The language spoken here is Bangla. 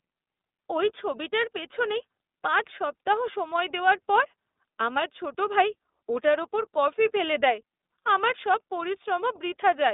ওই ছবিটার পিছনে পাঁচ সপ্তাহ সময় দেওয়ার পর আমার ছোট ভাই ওটার ওপর কফি ফেলে দেয়। আমার সব পরিশ্রমও বৃথা যায়।